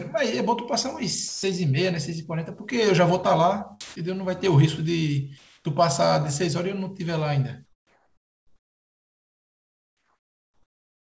horas. Mas é bom tu passar umas seis e meia, né? Seis e quarenta, porque eu já vou estar lá. Entendeu? Não vai ter o risco de tu passar de seis horas e eu não estiver lá ainda.